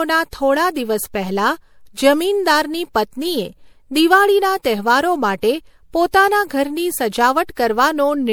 થોડા દિવસ પહેલા, જમીનદારની પત્નીએ દિવાળીના તહેવારો માટે પોતાના ઘરની સજાવટ કરવાનો